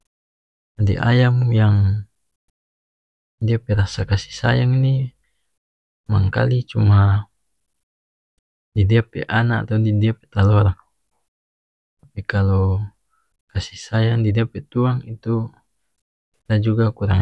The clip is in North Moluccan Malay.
jadi ayam yang dia pe rasa kasih sayang ini mangkali cuma di dia pe ana atau di dia pe talor tapi kalu kasih sayang di dia pe tuang itu kita juga kurang